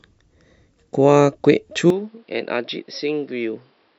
Kwa Geok Choo and Ajit Singh Gill